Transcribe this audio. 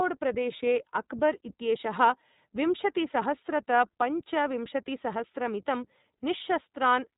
प्रदेशे अक्बर् इत्येषः विंशतिसहस्रत पंच विम्शतिसहस्रमितं निःशस्त्रान्